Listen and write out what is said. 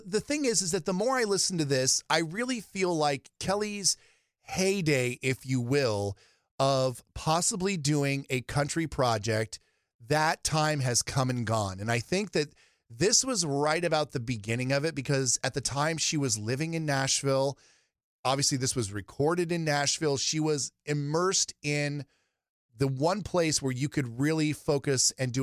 the thing is is that the more I listen to this, I really feel like Kelly's heyday, if you will, of possibly doing a country project, that time has come and gone. And I think that this was right about the beginning of it because at the time she was living in Nashville. Obviously, this was recorded in Nashville. She was immersed in the one place where you could really focus and do